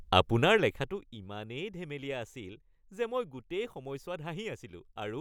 আপোনাৰ লেখাটো ইমানেই ধেমেলীয়া আছিল যে মই গোটেই সময়ছোৱাত হাঁহি আছিলোঁ আৰু